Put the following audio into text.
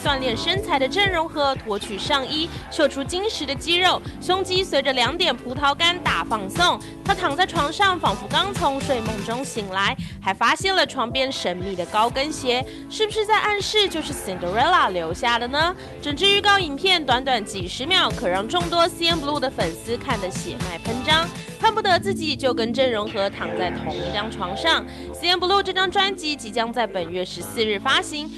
锻炼身材的阵容和脱取上衣，秀出坚实的肌肉，胸肌随着两点葡萄干大放松。他躺在床上，仿佛刚从睡梦中醒来，还发现了床边神秘的高跟鞋，是不是在暗示就是 Cinderella 留下的呢？整支预告影片短短几十秒，可让众多 CM Blue 的粉丝看得血脉喷张，恨不得自己就跟阵容合。躺在同一张床上。《CN Blue》这张专辑即将在本月十四日发行，